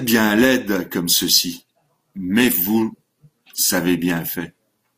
bien laides comme ceci, mais vous avez bien fait.